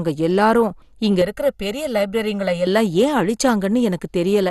எல்லாரும், இங்க இருக்கற பெரிய லைப்ரரிங்களை எல்லாம் ஏன் அழிச்சாங்கனு எனக்குத் தெரியல.